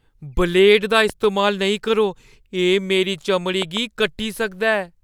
Blade दा इस्तेमाल नेईं करो। एह् मेरी चमड़ी गी कट्टी सकदा ऐ।